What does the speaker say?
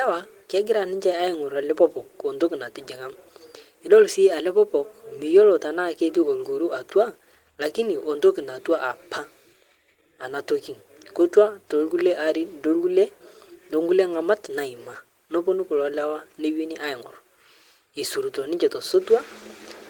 lewa egira aing'or oupee obo entoki natijinga ore sii ele popok miyiolo ena ketii irkurt atua lakini entoki natua apa enatoki atua too nkulie ng'amat naayima nepuonu kulo lewa enewueji aing'or eisurito osotua